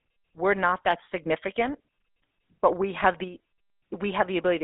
we're not that significant, but we have the we have the ability